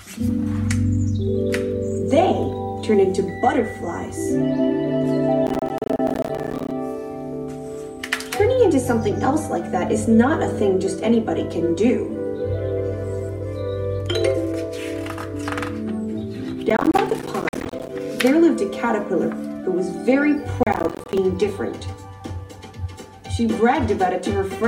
turn into butterflies. Turning into something else like that is not a thing just anybody can do. Down by the pond, there lived a caterpillar who was very proud of being different. She bragged about it to her